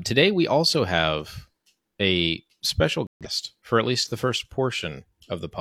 today we also have a special guest for at least the first portion of the